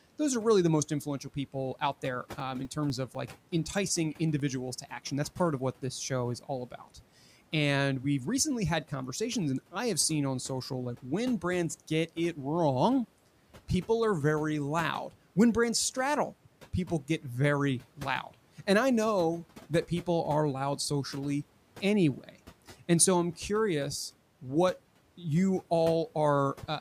those are really the most influential people out there um, in terms of like enticing individuals to action that's part of what this show is all about and we've recently had conversations and i have seen on social like when brands get it wrong people are very loud when brands straddle people get very loud and i know that people are loud socially anyway and so i'm curious what you all are uh,